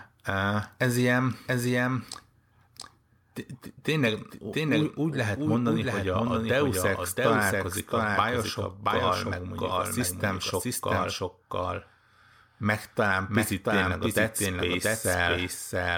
Ez ilyen, tényleg úgy, úgy lehet mondani, hogy a, a Deus Ex találkozik a Bioshockkal, meg mondjuk a System Shockkal, meg talán picit tényleg a Dead Space-szel,